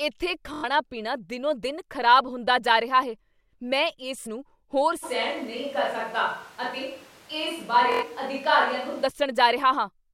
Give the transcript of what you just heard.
ਇੱਥੇ ਖਾਣਾ ਪੀਣਾ ਦਿਨੋ ਦਿਨ ਖ਼ਰਾਬ ਹੁੰਦਾ ਜਾ ਰਿਹਾ ਹੈ ਮੈਂ ਇਸ ਨੂੰ ਹੋਰ ਸਹਿਣ ਨਹੀਂ ਕਰ ਸਕਦਾ ਅਤੇ ਇਸ ਬਾਰੇ ਅਧਿਕਾਰੀਆਂ ਨੂੰ ਦੱਸਣ ਜਾ ਰਿਹਾ ਹਾਂ